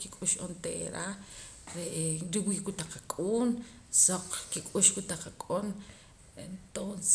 kik'ux onteera re'ee riwii' kotaq kak'uun soq kik'ux kotaq ak'on entonces